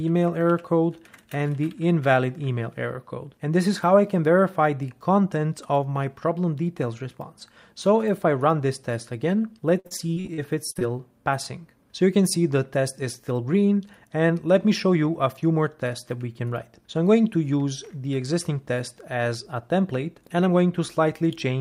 email error code, and the invalid email error code. And this is how I can verify the content of my problem details response. So if I run this test again, let's see if it's still passing. So you can see the test is still green and let me show you a few more tests that we can write. So I'm going to use the existing test as a template and I'm going to slightly change